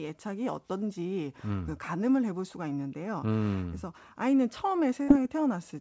애착이 어떤지 음. 그 가늠을 해볼 수가 있는데요. 음. 그래서 아이는 처음에 세상에 태어났을